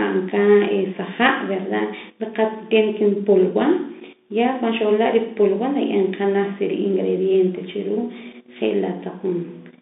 aka sa ha' verda nriqap tiene ke nripulwa ya cuando xawila'a ripulwa naye'em qa janaj sa riingrediente cha ruu' je' la taq